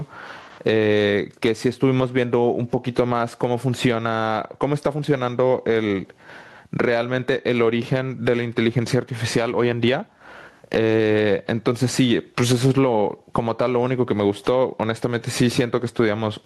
eh, que sí estuvimos viendo un poquito más cómo funciona, cómo está funcionando el, realmente el origen de la inteligencia artificial hoy en día. Eh, entonces sí, pues eso es lo, como tal, lo único que me gustó. Honestamente sí siento que estudiamos